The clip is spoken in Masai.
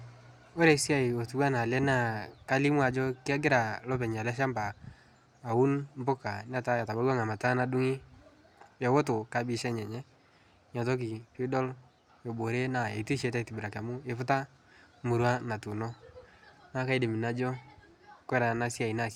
Ore esiai otiu anaa ele naa kalimu ajo kegira lopeny ele shamba aun mpoka netaa tabauwa lamata nadung'i eoto kabish enyenye. Inatoki piidol ebore naa eitashe aitibiraki amu eiputa murua natuuno. Naake aidim najo kore enasiai naa